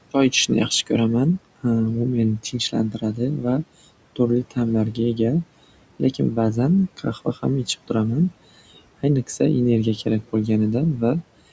Choy ichishni yaxshi ko'raman u meni tinchlantiradi va turli ta'mlarga ega lekin ba'zan qahva ham ichib turaman ayniqsa energiya kerak bo'lganida va